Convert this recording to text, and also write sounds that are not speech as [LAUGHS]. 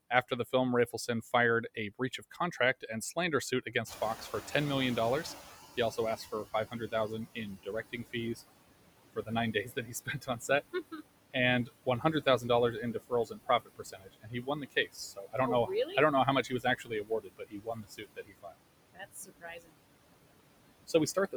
After the film, Rafelson fired a breach of contract and slander suit against Fox for $10 million he also asked for 500,000 in directing fees for the 9 [LAUGHS] days that he spent on set [LAUGHS] and $100,000 in deferrals and profit percentage and he won the case. So I don't oh, know really? I don't know how much he was actually awarded, but he won the suit that he filed. That's surprising. So we start the